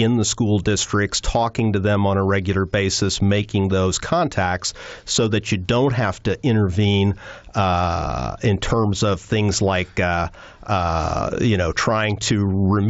in the school districts, talking to them on a regular basis, making those contacts so that you don't have to intervene uh, in terms of things like. Uh, uh, you know, trying to